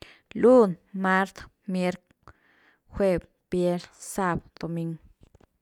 Lun, mart, mierc, juev, vier, sab, doming’w.